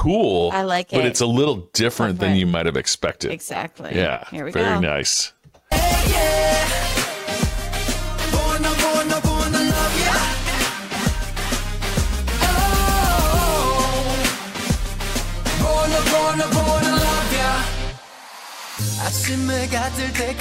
cool. I like it. But it's a little different, different. than you might have expected. Exactly. Yeah. Here we very go. Very nice. Hey, yeah. born, born, born, 아침해가 뜰